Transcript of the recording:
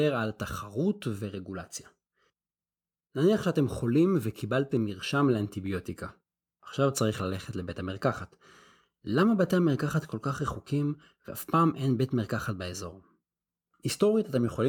על תחרות ורגולציה. נניח שאתם חולים וקיבלתם מרשם לאנטיביוטיקה. עכשיו צריך ללכת לבית המרקחת. למה בתי המרקחת כל כך רחוקים ואף פעם אין בית מרקחת באזור? היסטורית אתם יכולים